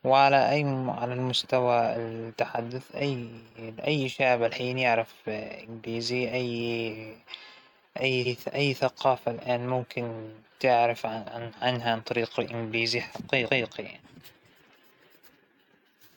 وأشوفها، بزورها بعيش فيها فترة من الزمن، ما أظن أن هاذى الشغلة راح تتم إلا باللغة الإيطالية، وأنا أشتغل على هاى القصة هالحين.